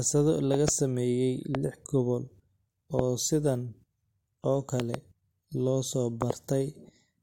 Daraasado laga sameeyay lix gobol oo sidaan oo kale loo soo bartay